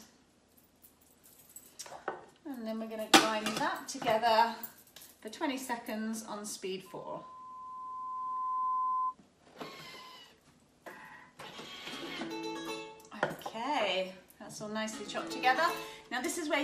and then we're going to grind that together for 20 seconds on speed 4. Okay, that's all nicely chopped together. Now this is where